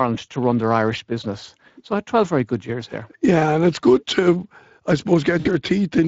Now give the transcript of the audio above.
Ireland to run their Irish business. So I had 12 very good years there. Yeah, and it's good to, I suppose, get your teeth